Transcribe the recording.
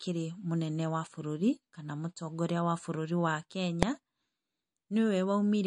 wakĩrĩ mũnene wa bũrũri kana mũtongoria wa bũrũri wa Kenya, nĩwe waumire